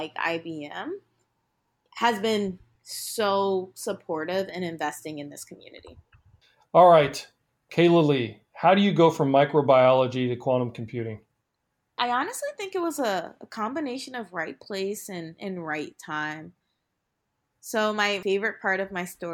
like IBM has been so supportive in investing in this community. All right, Kayla Lee, how do you go from microbiology to quantum computing? I honestly think it was a, a combination of right place and, and right time. So, my favorite part of my story